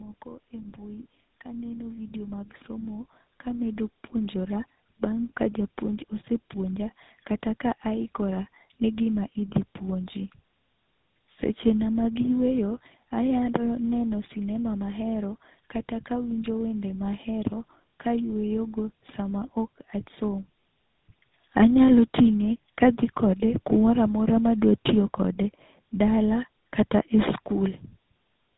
moko embui, kaneno vidio mag somo kamedo puonjora bang' ka japuonj ose puonja kata ka aikora negima idhi puonji. Sechena mag yueyo, anyalo neno sinema mahero kata kawinjo wende mahero kayueyogo sama ok asom. Anyalo ting'e kadhi kode kumoro amora ma adwaro tiyo kode, dala kata e skul.